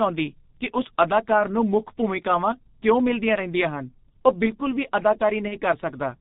ਆਉਂਦੀ ਕਿ ਉਸ ਅਦਾਕਾਰ ਨੂੰ ਮੁੱਖ ਭੂਮਿਕਾਵਾਂ ਕਿਉਂ ਮਿਲਦੀਆਂ ਰਹਿੰਦੀਆਂ ਹਨ। ਉਹ ਬਿਲਕੁਲ ਵੀ ਅਦਾਕਾਰੀ ਨਹੀਂ ਕਰ ਸਕਦਾ।